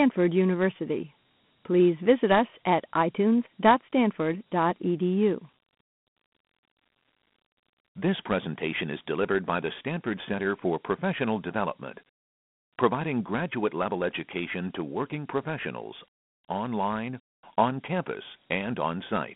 Stanford University. Please visit us at itunes.stanford.edu. This presentation is delivered by the Stanford Center for Professional Development, providing graduate level education to working professionals online, on campus, and on site.